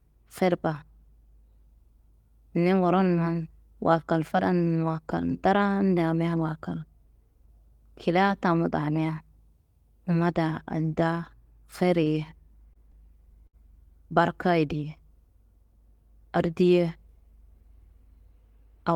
fer baan, ni nguronummawa kal, fadanumwa kal, ndaran damiawa kal kilia tamu damia numma daa andi daa ferri ye, barka ye diye, hardiyi ye